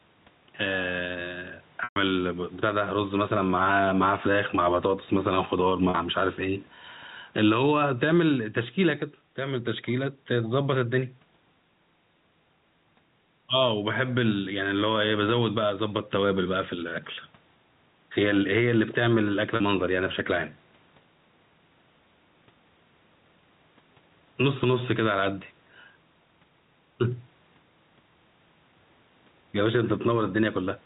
آه اعمل بتاع ده رز مثلا مع مع فراخ مع بطاطس مثلا خضار مع مش عارف ايه اللي هو تعمل تشكيله كده تعمل تشكيله تظبط الدنيا اه وبحب ال... يعني اللي هو ايه بزود بقى اظبط توابل بقى في الاكل هي ال... هي اللي بتعمل الاكل منظر يعني بشكل عام نص نص كده على قدي يا باشا انت تنور الدنيا كلها